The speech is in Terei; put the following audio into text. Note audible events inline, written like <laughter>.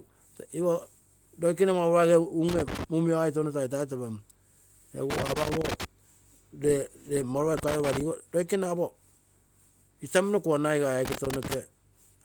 igo roikene mumuiagai tono taitaitopem. Egu apaguo <unintelligible> loikene ama kuanaigai custom ogo